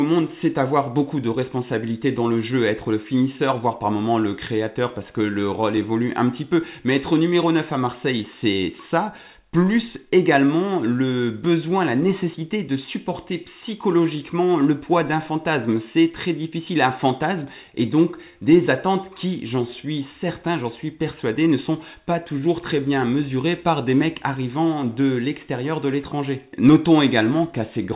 au monde, c'est avoir beaucoup de responsabilités dans le jeu, être le finisseur, voire par moments le créateur parce que le rôle évolue un petit peu, mais être numéro 9 à Marseille, c'est ça plus également le besoin, la nécessité de supporter psychologiquement le poids d'un fantasme. C'est très difficile, un fantasme, et donc des attentes qui, j'en suis certain, j'en suis persuadé, ne sont pas toujours très bien mesurées par des mecs arrivant de l'extérieur, de l'étranger. Notons également qu'à ces